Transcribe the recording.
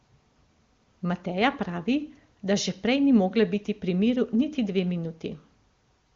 Mateja pravi, da že prej ni mogla biti pri miru niti dve minuti.